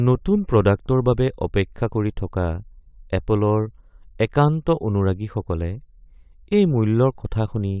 নতুন প্ৰডাক্টৰ বাবে অপেক্ষা কৰি থকা এপলৰ একান্ত অনুৰাগীসকলে এই মূল্যৰ কথা শুনি